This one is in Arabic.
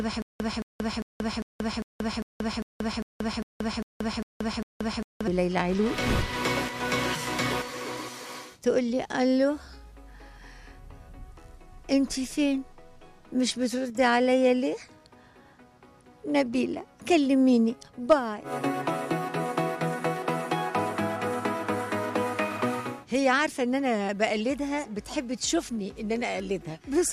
وليلى علوي تقول لي قال له انت فين مش بتردي عليا ليه نبيله كلميني باي هي عارفه ان انا بقلدها بتحب تشوفني ان انا اقلدها بس